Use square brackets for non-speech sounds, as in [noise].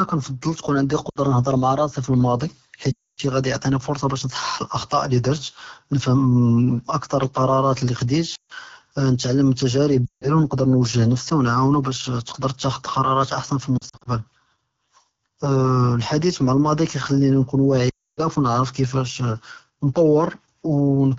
כַּנְפַדֵּל תְּקוּן עַנְדִי אֶלְקֻדְרַה נְהַדֵּר מְעַ רַאסִי פִּי אֶלְמַאדִי, חֵית הָאדִי גַּאדִי יְעְטִינִי פְּרְסַה בַּאש נְסַחֵּח אֶלְאַחְטָאא' לִי דַרְת וְנְפַהֵם אֶקְתַר אֶלְקְרַארַאת לִי חָדַיִת וְנִתְעַלֵם מִן תַּגַ'ארִב וְנְקְדַר נְוַגֵּה נַפְסִי בַּאש תְּקְדֵר תִּתְחַתַ'דְ זַקַּארַאת אַחְסַן פִּי אֶלְמֻסְתָקְבַל, [hesitation] אֶלְחַדִית מְעַ אֶלְמַאדִי כַּיִחַלְּינִי נְקוּן וָעִיּ בְּזַאף וְנַעְרֵף נְטַוַר וְנְכַבֵּּר